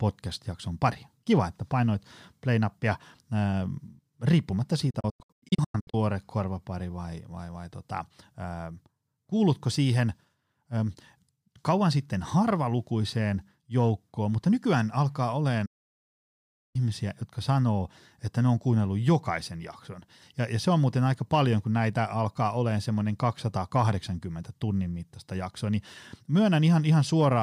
podcast-jakson pari. Kiva, että painoit play-nappia. riippumatta siitä, ootko ihan tuore korvapari vai, vai, vai tota, ö, kuulutko siihen kauan sitten harvalukuiseen – joukkoon, mutta nykyään alkaa oleen ihmisiä, jotka sanoo, että ne on kuunnellut jokaisen jakson. Ja, ja se on muuten aika paljon, kun näitä alkaa oleen semmoinen 280 tunnin mittaista jaksoa, niin myönnän ihan, ihan suoraan,